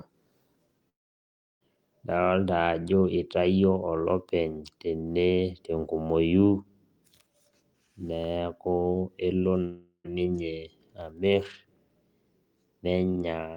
ndolta ajo itawuo olopeny tenkumoi neaku kelo olopeny amir nenya